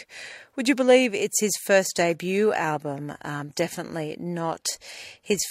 would you believe it's his first debut album? Um, definitely not his